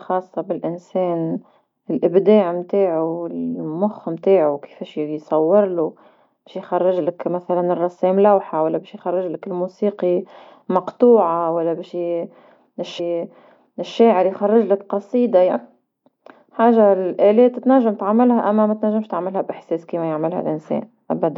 خاصة بالإنسان الإبداع متاعو ومخ نتاعو كيفاش يصور لو باش يخرجلك مثلا الرسام لوحة ولا باش يخرجلك الموسيقي مقطوعة ولا باش الشاعر يخرجلك قصيدة، حاجة الألات تنجم تعملها أما ما تنجمش تعملها بإحساس كيما يعملها الإنسان، أبدا.